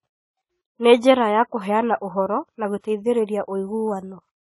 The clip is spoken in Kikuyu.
Nĩ njĩra ya kũheana ũhoro na gũteithĩrĩria ũiguano.